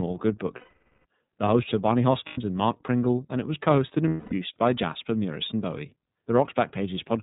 all good bookshops. The hosts are Barney Hoskyns and Mark Pringle, and it was co-hosted and produced by Jasper Murison Bowie. The Rock's Backpages